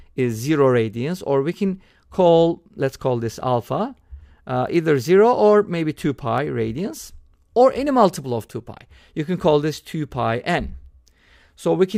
is zero radians, or we can call, let's call this alpha, uh, either zero or maybe 2 pi radians, or any multiple of 2 pi. You can call this 2 pi n. So we can,